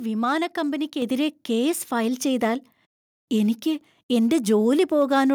വിമാനക്കമ്പനിക്കെതിരെ case file ചെയ്താൽ, എനിക്ക് എന്‍റെ ജോലി പോകാനുള്ള